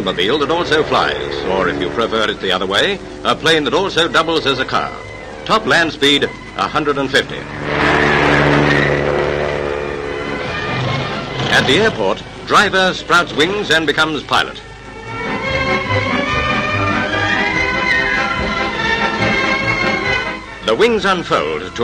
automobile that also flies, or if you prefer it the other way, a plane that also doubles as a car. Top land speed 150. At the airport, driver sprouts wings and becomes pilot. The wings unfold to